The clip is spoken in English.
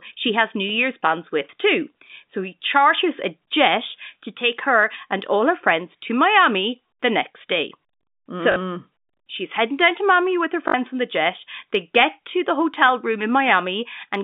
she has New Year's plans with too. So he charters a jet to take her and all her friends to Miami the next day. Mm. So She's heading down to Miami with her friends on the jet. They get to the hotel room in Miami, and